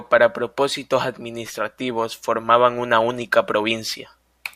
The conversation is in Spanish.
para propósitos administrativos formaban una única provincia.